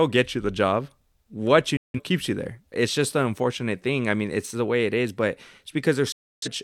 gets you the job, what you keeps you there. It's just an unfortunate thing. I mean, it's the way it is, but it's because there's much,